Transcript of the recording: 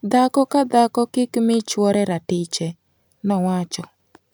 Dhako ka dhako kik mi chuore ratiche'' ,nowacho.